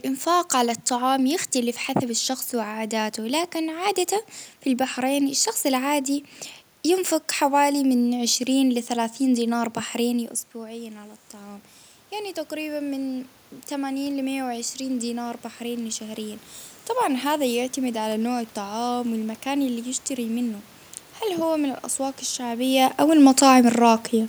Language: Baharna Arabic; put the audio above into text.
إنفاق على الطعام يختلف حسب الشخص وعاداته، لكن عادة في البحرين الشخص العادي ينفق حوالي من عشرين لثلاثين دينار بحريني إسبوعيا، على الطعام، يعني تقريبا من ثمانين لمية وعشرين دينار بحريني شهريا، طبعا هذا يعتمد على نوع والمكان اللي بشتري منه، هل هو من الأسواق الشعبية، أو المطاعم الراقية.